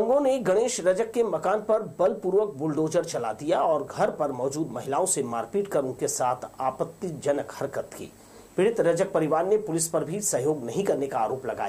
ने गणेश रजक के मकान पर बलपूर्वक बुलडोजर चला दिया और घर पर मौजूद महिलाओं से मारपीट कर उनके साथ आपत्तिजनक हरकत की पीड़ित रजक परिवार ने पुलिस पर भी सहयोग नहीं करने का आरोप लगाया